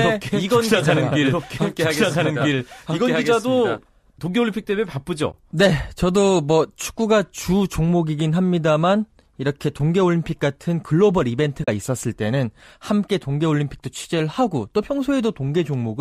이건 기자가 외롭게 축구장 가는 길 함께 하겠습니다. 이건 기자도 동계올림픽 때문에 바쁘죠? 네, 저도 뭐 축구가 주 종목이긴 합니다만 이렇게 동계올림픽 같은 글로벌 이벤트가 있었을 때는 함께 동계올림픽도 취재를 하고 또 평소에도 동계 종목을